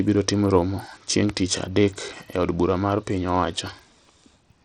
biro timo romo chieng' tich adek e od bura mar piny owacho